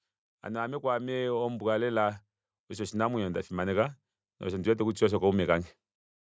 hano kwaame ombwa osho oshinamwenyo ndafimaneka shaashi ondi wete kutya osho kaume kange